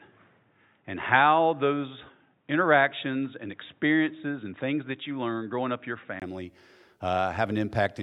and how those interactions and experiences and things that you learn growing up your family uh, have an impact in